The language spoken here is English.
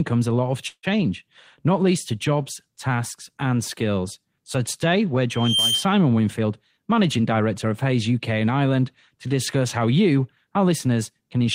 comes a lot of change, not least to jobs, tasks, and skills. So today, we're joined by Simon Winfield, Managing Director of Hays UK and Ireland, to discuss how you, our listeners, can